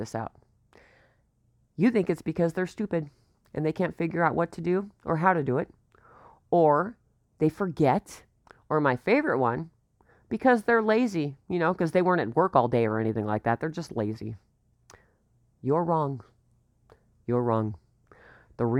this out. You think it's because they're stupid and they can't figure out what to do or how to do it, or they forget, or my favorite one, because they're lazy, you know, because they weren't at work all day or anything like that. They're just lazy. You're wrong. You're wrong. The